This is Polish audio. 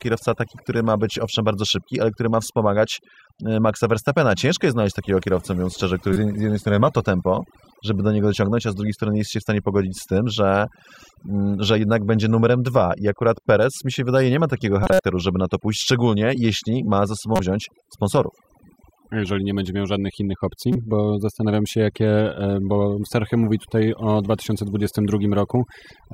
kierowca taki, który ma być owszem bardzo szybki, ale który ma wspomagać y, Maxa Verstappena. Ciężko jest znaleźć takiego kierowcę, mówiąc szczerze, który z jednej strony ma to tempo, żeby do niego dociągnąć, a z drugiej strony jest się w stanie pogodzić z tym, że, mm, że jednak będzie numerem dwa. I akurat Perez, mi się wydaje, nie ma takiego charakteru, żeby na to pójść, szczególnie jeśli ma ze sobą wziąć sponsorów jeżeli nie będzie miał żadnych innych opcji, bo zastanawiam się, jakie, e, bo Serchy mówi tutaj o 2022 roku,